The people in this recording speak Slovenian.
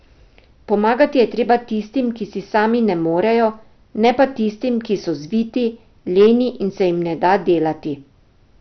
Pomagati je treba tistim, ki si sami ne morejo, ne pa tistim, ki so zviti, leni in se jim ne da delati.